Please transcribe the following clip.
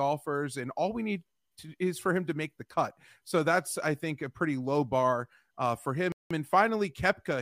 golfers. And all we need to, is for him to make the cut. So that's, I think, a pretty low bar uh, for him. And finally, Koepka